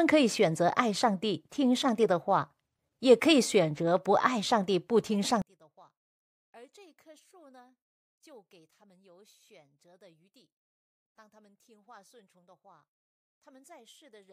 可以选择爱上帝、听上帝的话，也可以选择不爱上帝、不听上帝的话。而这棵树呢，就给他们有选择的余地。当他们听话顺从的话。他们在世的